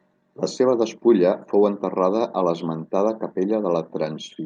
La seva despulla fou enterrada a l'esmentada capella de la